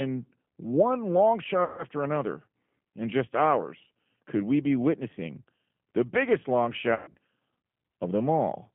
been one long shot after another in just hours, could we be witnessing the biggest long shot of them all?